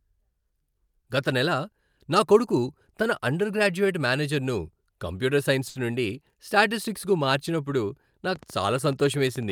గత నెల నా కొడుకు తన అండర్ గ్రాడ్యుయేట్ మేజర్ను కంప్యూటర్ సైన్స్ నుండి స్టాటిస్టిక్స్కు మార్చినప్పుడు నాకు చాలా సంతోషమేసింది.